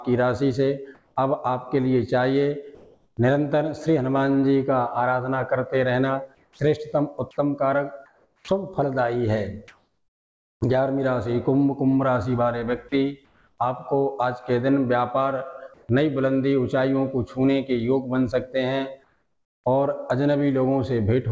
आपकी राशि से अब आपके लिए चाहिए निरंतर श्री हनुमान जी का आराधना करते रहना श्रेष्ठतम उत्तम कारक शुभ फलदायी है ग्यारहवीं राशि कुंभ कुंभ राशि वाले व्यक्ति आपको आज के दिन व्यापार नई बुलंदी ऊंचाइयों को छूने के योग बन सकते हैं और अजनबी लोगों से भेंट